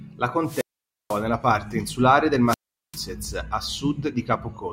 La contea nella parte insulare del Massachusetts, a sud di Cape